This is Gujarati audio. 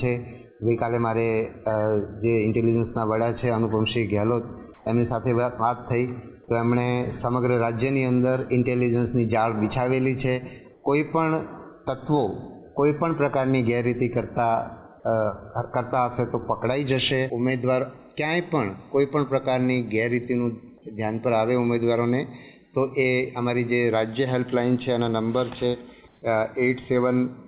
છે ગઈકાલે મારે જે ઇન્ટેલિજન્સના વડા છે અનુપમસિંહ ગેહલોત એમની સાથે વાત થઈ તો એમણે સમગ્ર રાજ્યની અંદર ઇન્ટેલિજન્સની જાળ બિછાવેલી છે કોઈ પણ તત્વો કોઈ પણ પ્રકારની ગેરરીતિ કરતા કરતા હશે તો પકડાઈ જશે ઉમેદવાર ક્યાંય પણ કોઈ પણ પ્રકારની ગેરરીતિનું ધ્યાન પર આવે ઉમેદવારોને તો એ અમારી જે રાજ્ય હેલ્પલાઇન છે એના નંબર છે એઇટ સેવન